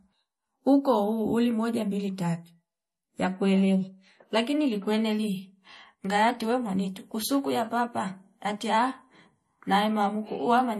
ukouu uli moja mbili tatu yakuelewa lakini likweneli ngaya tiwe mwanito kusukuya papa atii ahh naya mamko uwa vanya